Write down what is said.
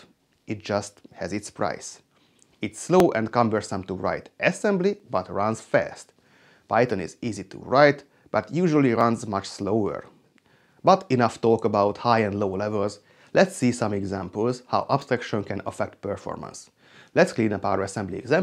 It just has its price. It's slow and cumbersome to write assembly, but runs fast. Python is easy to write, but usually runs much slower. But enough talk about high and low levels, let's see some examples how abstraction can affect performance. Let's clean up our assembly